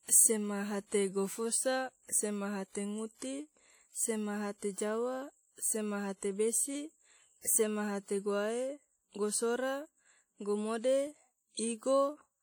sema hate gofosa, sema hate nguti, sema hate jawa, sema hate besi, sema hate gowae, gosora, gomode, igo,